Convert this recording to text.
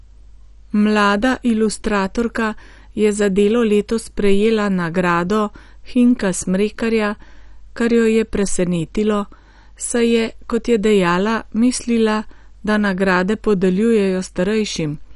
Mlada ilustratorka je za delo letos prejela nagrado Hinka Smrekarja, kar jo je presenetilo, saj je, kot je dejala, mislila, da nagrade podeljujejo starejšim,